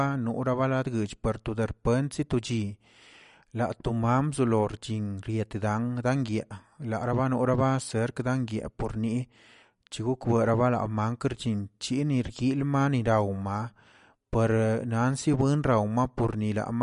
nulabaladgx part to derepentzi chi, la toman bzolo chin rietdam gyaa rabanor rabacerke daa gnia por ni chogo kwera baraa bankr chin yinirguin mani awma per nazi buenraw na pornirama,